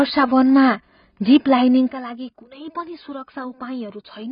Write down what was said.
वर्षावनमा zip लाइनिङका लागि कुनै पनि सुरक्षा उपायहरू छैनन्?